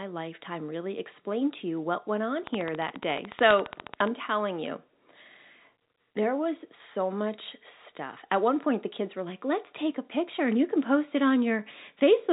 lifetime really explain to you what went on here that day. So I'm telling you, there was so much stuff. At one point, the kids were like, let's take a picture and you can post it on your Facebook